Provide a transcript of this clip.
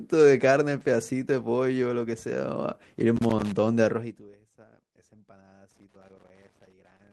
de carne, el pedacito de pollo, lo que sea, joda, y el montón de arroz y tú ves esa, esa empanada así toda gruesa y grande, así,